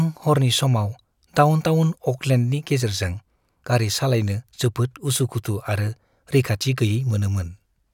हरनि समाव डाउनटाउन अ'कलेन्डनि गेजेरजों गारि सालायनो जोबोद उसु-खुथु आरो रैखाथि गैयै मोनोमोन।